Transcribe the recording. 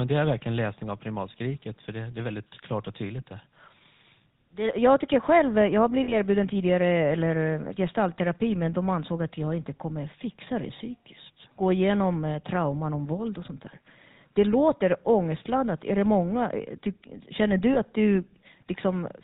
rekommenderar verkligen läsning av primalskriket för det, det är väldigt klart och tydligt där. Det, jag tycker själv, jag har blivit erbjuden tidigare eller gestaltterapi men de ansåg att jag inte kommer fixa det psykiskt. Gå igenom eh, trauman om våld och sånt där. Det låter ångestladdat. Är det många, eh, ty, känner du att du liksom